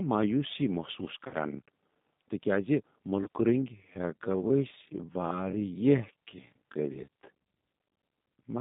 مایوسی محسوس کران تکیازِ مُلکہٕ رٕنگۍ ہیکو أسۍ واریاہ کینٛہہ کرتھ